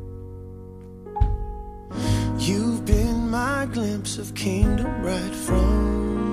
You've been my glimpse of kingdom right from